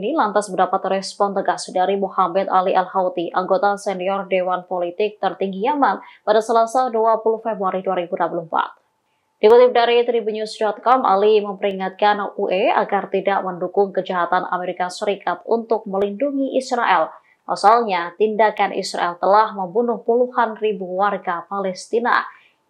ini lantas mendapat respon tegas dari Muhammad Ali Al-Houthi, anggota senior Dewan Politik tertinggi Yaman pada Selasa 20 Februari 2024. Dikutip dari tribunews.com, Ali memperingatkan UE agar tidak mendukung kejahatan Amerika Serikat untuk melindungi Israel. Pasalnya, tindakan Israel telah membunuh puluhan ribu warga Palestina.